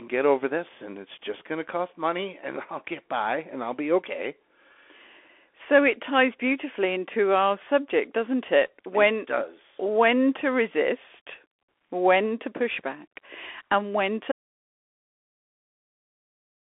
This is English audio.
get over this, and it's just going to cost money, and I'll get by, and I'll be okay. So it ties beautifully into our subject, doesn't it? When it does when to resist, when to push back, and when to